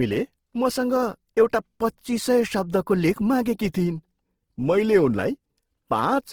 मसँग एउटा पच्चिस सय शब्दको लेख मागेकी थिइन्, मैले उनलाई पाँच